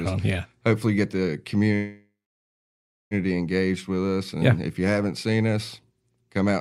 just on, yeah. hopefully get the community engaged with us. And yeah. if you haven't seen us, come out